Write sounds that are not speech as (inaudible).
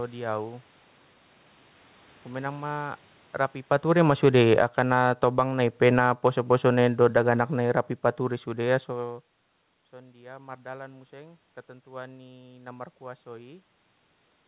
diau, ummenangma rap ipature ma sude akkkana tobang nai pe naposo poso nai dot daganak nai rap ipature sude aso, songondia mardalan museng ketentuan ni (hesitation) namarkuasoi,